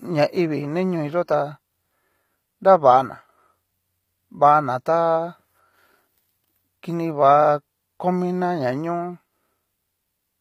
ñaivii ni ñoiyó tá, nra vana vanatá. kini vá komina nañó,